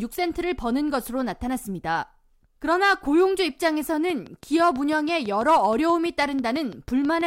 86센트를 버는 것으로 나타났습니다. 그러나 고용주 입장에서는 기업 운영에 여러 어려움이 따른다는 불만의